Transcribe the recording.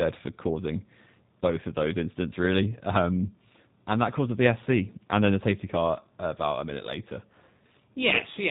said, for causing both of those incidents, really. Um, and that caused a VSC and then a safety car about a minute later. Yes,